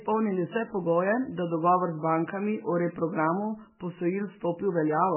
izpolnili vse pogoje, da dogovor z bankami o reprogramu posojil stopi v veljavo?